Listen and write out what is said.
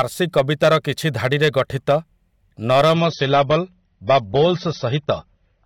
ପାର୍ସୀ କବିତାର କିଛି ଧାଡ଼ିରେ ଗଠିତ, ନରମ ସିଲାବଲ୍ ବା ବୋଲ୍ସ ସହିତ